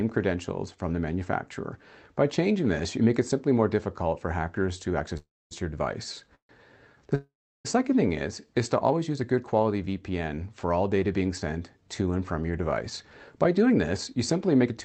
credentials from the manufacturer. By changing this, you make it simply more difficult for hackers to access your device. The second thing is, is to always use a good quality VPN for all data being sent to and from your device. By doing this, you simply make it too